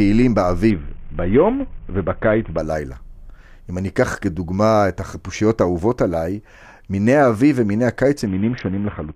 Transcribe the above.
פעילים באביב ביום ובקיץ בלילה. אם אני אקח כדוגמה את החיפושיות האהובות עליי, מיני האביב ומיני הקיץ הם מינים שונים לחלוטין.